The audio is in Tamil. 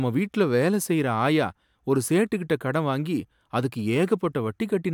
நம்ம வீட்டுல வேலை செய்யற ஆயா ஒரு சேட்டுட்ட கடன் வாங்கி அதுக்கு ஏகப்பட்ட வட்டி